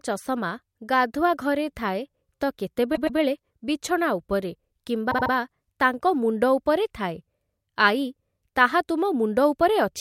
ଚଷମା ଗାଧୁଆଘରେ ଥାଏ ତ କେତେବେଳେ ବିଛଣା ଉପରେ କିମ୍ବା ତାଙ୍କ ମୁଣ୍ଡ ଉପରେ ଥାଏ । ଆଈ, ତାହା ତୁମ ମୁଣ୍ଡ ଉପରେ ଅଛି!